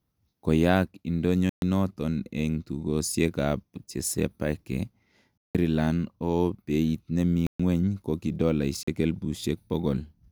koyaak indonyo inaton en tukosiek ap Chesapeake , Maryland ooh peit nemi ngweny kogi $elipusiek pogol